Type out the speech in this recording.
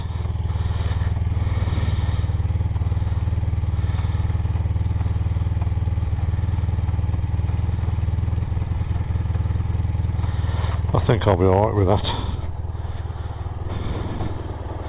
think I'll be alright with that.